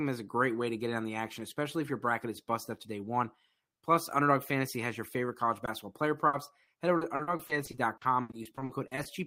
is a great way to get in on the action, especially if your bracket is busted up to day one. Plus, Underdog Fantasy has your favorite college basketball player props. Head over to underdogfantasy.com and use promo code SGPN